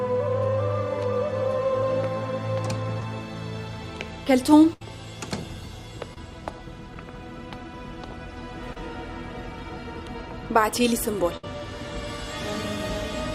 كلثوم بعتيلي سمبول